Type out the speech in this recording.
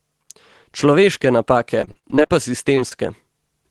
Človeške napake, ne pa sistemske.